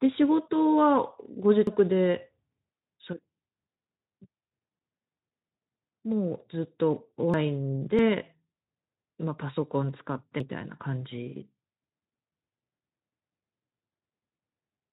仕事はご自宅で、そもうずっとオラインで、まあ、パソコン使ってみたいな感じ